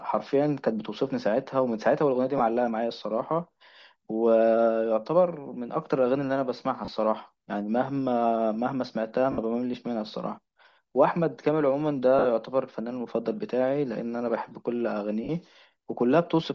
كانت بتوصفني ساعتها ومن ساعتها والأغنية دي معلقة معايا الصراحة ويعتبر من اكتر الاغاني اللي انا بسمعها الصراحه يعني مهما مهما سمعتها ما بملش منها الصراحه واحمد كامل عموما ده يعتبر الفنان المفضل بتاعي لان انا بحب كل اغانيه وكلها بتوصف